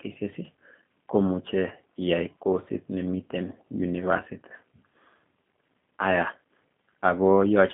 KCSE ko muche iyae kosit noton nemi univeristy . Haiya ago yoche